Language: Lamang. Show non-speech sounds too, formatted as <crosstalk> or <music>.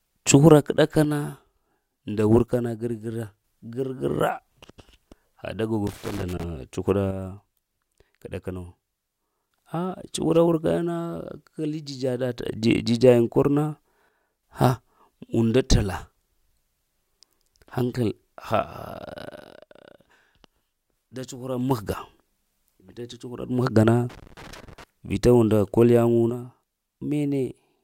Cuhura k’ ɗaka nana nda wurka na gər-gra, gr-grah, ha da gwa-gwafta nda unda cuhura k’ ɗakana wo. A cuhura wurka ya na, ka'g li dzidza t dzidzayin t kor na ah unda tala hankal <hesitation> da cuhura maghga vita cacurahaŋ, vita unda kol yaŋu mahga na mene.